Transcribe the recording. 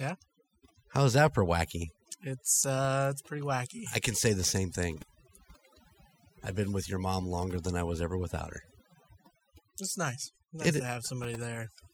Yeah. How's that for wacky? It's uh, it's pretty wacky. I can say the same thing. I've been with your mom longer than I was ever without her. It's nice. Nice it, to have somebody there.